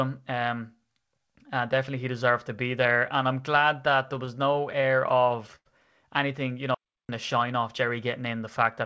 him. Um, and definitely he deserved to be there. And I'm glad that there was no air of anything, you know, the shine off Jerry getting in, the fact that